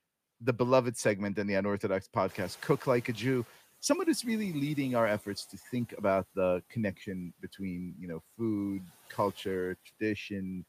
the beloved segment in the Unorthodox podcast, Cook Like a Jew, someone who's really leading our efforts to think about the connection between, you know, food, culture, tradition,